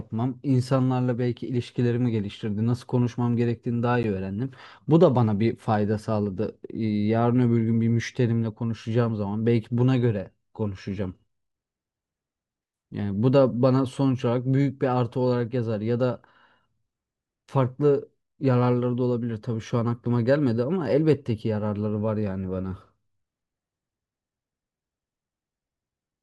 yapmam insanlarla belki ilişkilerimi geliştirdi. Nasıl konuşmam gerektiğini daha iyi öğrendim. Bu da bana bir fayda sağladı. Ee, Yarın öbür gün bir müşterimle konuşacağım zaman belki buna göre konuşacağım. Yani bu da bana sonuç olarak büyük bir artı olarak yazar ya da farklı yararları da olabilir. Tabii şu an aklıma gelmedi ama elbette ki yararları var yani bana.